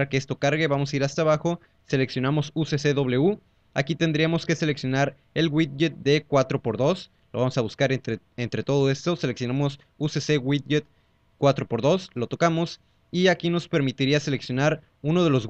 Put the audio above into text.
a que esto cargue, vamos a ir hasta abajo, seleccionamos UCCW. Aquí tendríamos que seleccionar el widget de 4x2. Lo vamos a buscar entre, entre todo esto, seleccionamos UCC widget 4x2, lo tocamos y aquí nos permitiría seleccionar uno de los